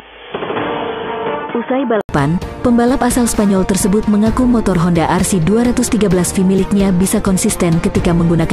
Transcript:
Usai balapan, Pembalap asal Spanyol tersebut mengaku motor Honda RC 213V miliknya bisa konsisten ketika menggunakan